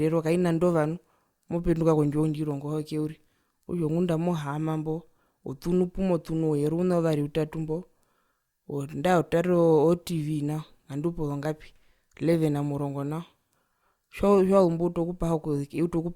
kaina ndova nu mopenduka mondjiwo ndjiri ongohoke uriri okutja ongunda amohaama mbo otunu pumotunu ouyere ouna uvari utatu mbo nandae otarere o tv nao ngandu pozongapi po elleven omurongo nao tjiwazumbo outu okupaha ookuzika eutu okupaha